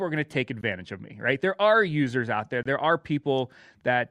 are going to take advantage of me, right? There are users out there. There are people that